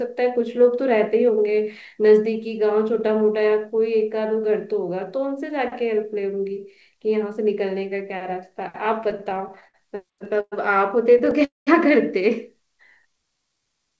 सकता है कुछ लोग तो रहते ही होंगे नजदीकी गांव छोटा मोटा या कोई एक आध घर तो होगा तो उनसे जाके हेल्प ले लूंगी कि यहाँ से निकलने का क्या रास्ता है। आप बताओ मतलब आप होते तो क्या करते